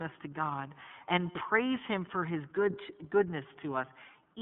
to God and praise Him for His good, goodness to us,